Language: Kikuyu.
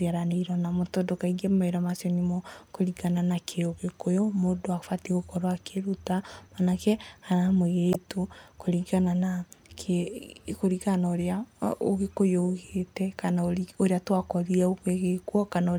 tũciaranĩirwo nao tondũ kaingĩ mawĩra macio nĩmo kũringana na kĩ ũgĩkũyũ, mũndũ abatiĩ gũkorwo akĩruta. Mwanake kana mũirĩtu kũringana na ũrĩa ũgĩkũyu uugĩte kana ũrĩa twakorire gũgĩgĩkwo kana